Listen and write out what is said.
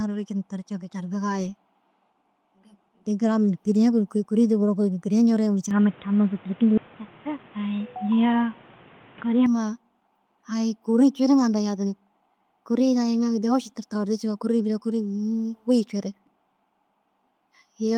ru hircintu carkiga ye kîriya njoordiya gura amma zikzikindiga Huuhuhoo hiiyoo kuri ma ai kuri ciriŋa yadin gideru iŋa bîroo yîîîî yîî cirig